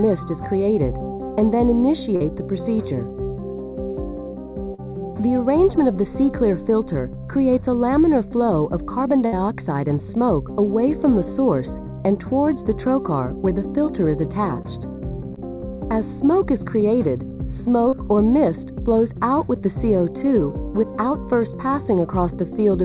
mist is created, and then initiate the procedure. The arrangement of the SeeClear filter creates a laminar flow of carbon dioxide and smoke away from the source and towards the trocar where the filter is attached. As smoke is created, smoke or mist flows out with the CO2 without first passing across the field